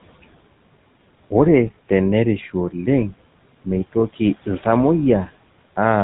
Ore tenerishu oleng meitoki iltamoyia